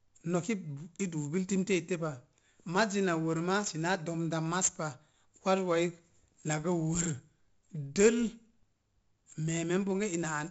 i duu bil timte itte pa. Mazzi na wor maa sənaa domda maz pa, waz wai nagə wor, dəl me̱e̱me̱n bonge ma an